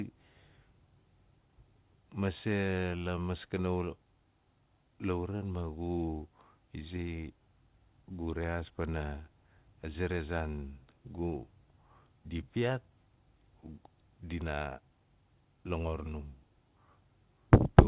gu rexaazing a ze ra zaan gu